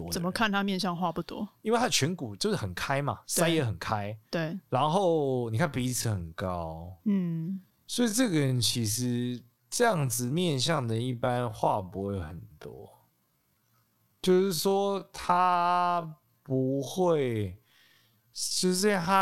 多。怎么看他面相话不多？因为他的颧骨就是很开嘛，腮也很开。对，然后你看鼻子很高，嗯，所以这个人其实这样子面相的一般话不会很多，就是说他不会，就是他